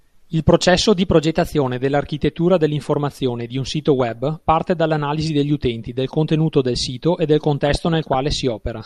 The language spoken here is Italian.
Il processo di progettazione dell’architettura dell’informazione di un sito web parte dall’analisi degli utenti, del contenuto del sito e del contesto nel quale si opera.